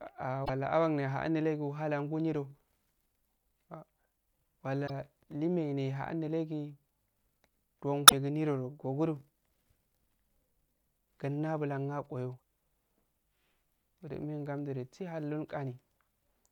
wallah abanna ahs en nele uhan langu nido wallah lin menne aha-en nileg duwuhanne megu nirodo gogudu ginla bulan ago ya du mem gamdu du tsi halnomga ni